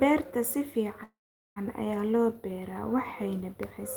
Beerta si fiican ayaa loo beeraa waxayna bixisaa